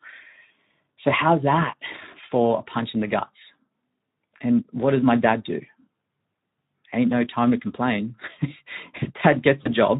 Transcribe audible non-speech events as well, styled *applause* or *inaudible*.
So, how's that for a punch in the guts? And what does my dad do? Ain't no time to complain. *laughs* dad gets job,